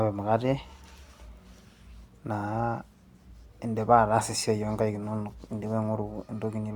emukate naa indipa ataasa esiai onkaik inonok indipa aing'oru entoki